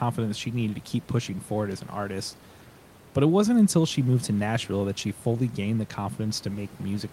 confidence she needed to keep pushing forward as an artist. But it wasn't until she moved to Nashville that she fully gained the confidence to make music